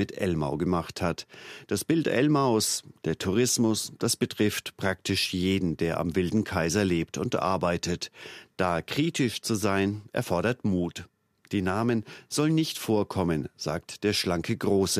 mit Elmau gemacht hat. Das Bild Elmaus, der Tourismus, das betrifft praktisch jeden, der am Wilden Kaiser lebt und arbeitet. Da kritisch zu sein, erfordert Mut. Die Namen sollen nicht vorkommen, sagt der schlanke Große.